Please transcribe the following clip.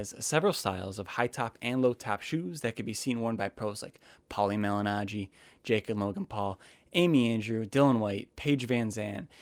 has several styles of high top and low top shoes that can be seen worn by pros like Paulie Malignaggi, Jake and Logan Paul, Amy Andrew, Dylan White, Paige VanZant,